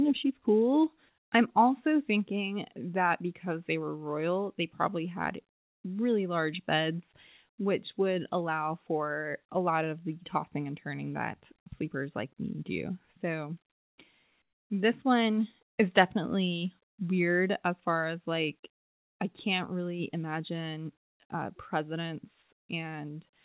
if she's cool. I'm also thinking that because they were royal, they probably had really large beds, which would allow for a lot of the tossing and turning that sleepers like me do. So, this one is definitely weird as far as like I can't really imagine uh, presidents and